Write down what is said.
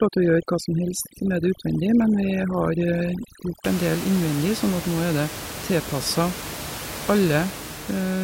lov til å gjøre hva som helst med det utvendig, men vi har gjort en del innvendig, sånn at nå er det tilpassa alle